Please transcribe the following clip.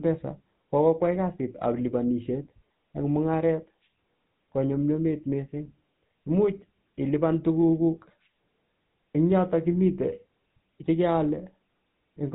mpesa kokwai kasitab lipanishet eng' mung'aret konyumnyumit mising muuch ilipan tukukuk eng' yotok imite chekeale eng'